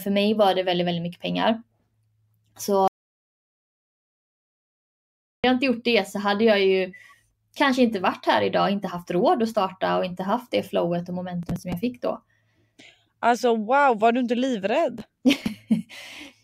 för mig var det väldigt, väldigt mycket pengar. Så jag inte gjort det så hade jag ju kanske inte varit här idag, inte haft råd att starta och inte haft det flowet och momentumet som jag fick då. Alltså wow, var du inte livrädd?